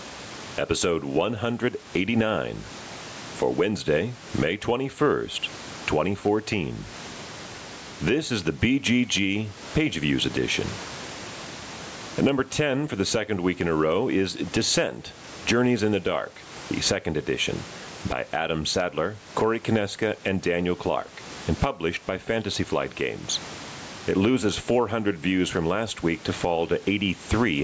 episode 189, for Wednesday, May 21st, 2014. This is the BGG Page Views edition. At number 10 for the second week in a row is Descent Journeys in the Dark, the second edition, by Adam Sadler, Corey Konieczka, and Daniel Clark, and published by Fantasy Flight Games. It loses 400 views from last week to fall to 8,300.